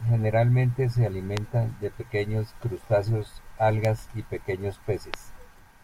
generalmente se alimentan de pequeños crustáceos, algas, y pequeños peces.